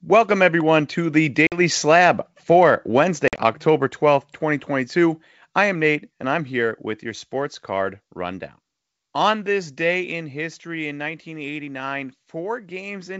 Welcome, everyone, to the Daily Slab for Wednesday, October 12th, 2022. I am Nate, and I'm here with your sports card rundown. On this day in history in 1989, four games into